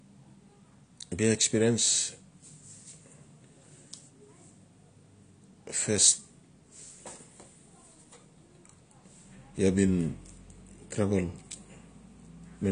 bia experance first iaa bin travel